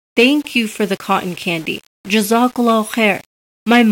thank you for the cotton candy. Jazakallah khair. My